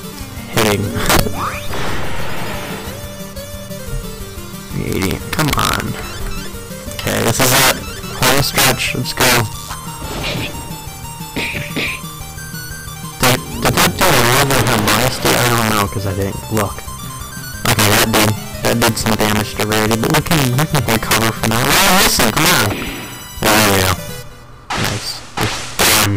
hitting. come on. Okay, this is it. Home stretch, let's go. Did, did that do more than her bunny steed? I don't know because I didn't look. Okay, that did. That did some damage to Rarity, but we can we can recover from that. What are you missing? Come on. Okay, there we go. Nice. It's done.